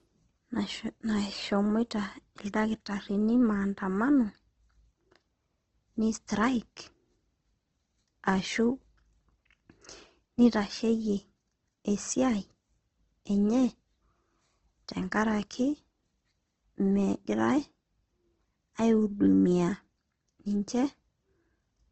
nasho nashomoita ildakitarrini maandamano nei strike ashu nitasheyie esiai enye tenkaraki megirae aeudumia ninche